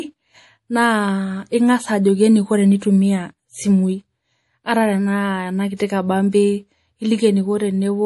naa ing'aas ajoki neikoo tenetumia simuii ata tana ana nkitii kabambe. Iliiki neiko teneosh